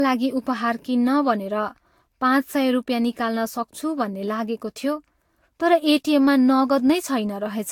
लागि उपहार किन्न भनेर पाँच सय रुपियाँ निकाल्न सक्छु भन्ने लागेको थियो, तर एटिएममा नगद नै छैन रहेछ।